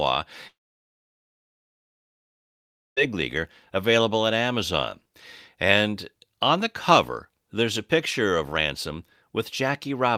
Big Leaguer, available at Amazon. And on the cover there's a picture of Ransom with Jackie